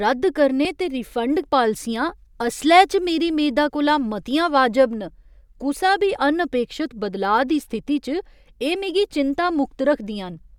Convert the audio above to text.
रद्द करने ते रिफंड पालसियां असलै च मेरी मेदा कोला मतियां वाजब न। कुसै बी अनअपेक्षत बदलाऽ दी स्थिति च एह् मिगी चिंता मुक्त रखदियां न।